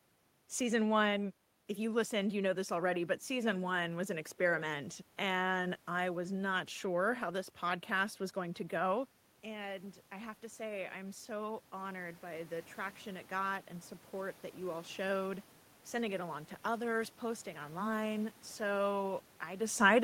Season one, if you listened, you know this already, but season one was an experiment, and I was not sure how this podcast was going to go. And I have to say, I'm so honored by the traction it got and support that you all showed sending it along to others, posting online. So I decided